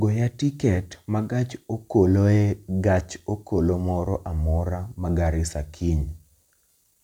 goya tiket ma gach okoloe gach okolomoro amora ma garissa kiny